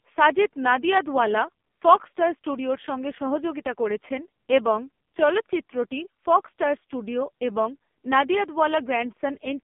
Sajid Nadiadwala, Fox Star স্টুডিওর সঙ্গে সহযোগিতা করেছেন এবং চলচ্চিত্রটি ফক্স স্টার স্টুডিও এবং নাদিয়াদওয়ালা গ্র্যান্ডসন